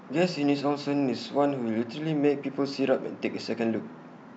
Guess Eunice Olsen is one who will literally make people sit up and take A second look